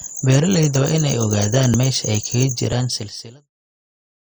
Beeralayda waa in ay ogaadaan meesha ay kaga jiraan silsiladda wax soo saarka.